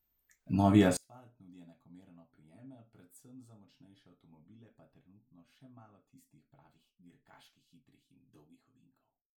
Novi asfalt nudi enakomeren oprijem, predvsem za močnejše avtomobile pa trenutno še malo tistih pravih dirkaških hitrih in dolgih ovinkov.